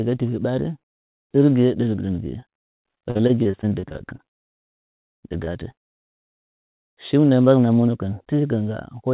dɨga tɨvi ɓarih ɗɨrgɨye dɨrdɨhgɨye ɚlɚgɨye sɚn dɨgahatɚ shiunɚ mbagɨma monukɨn tɨchigi ngga ko